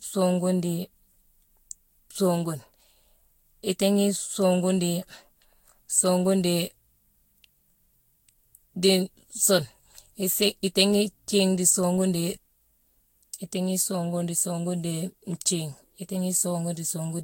songune dii songune, itééghi songune dii songune dii-suune, itééghi nthiigh dii songune dii-itééghi songune dii songune dii nthiigh, itééghi songune